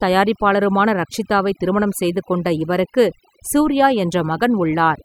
தயாரிப்பாளருமான ரக்ஷிதாவை திருமணம் செய்து கொண்ட இவருக்கு சூர்யா என்ற மகன் உள்ளார்.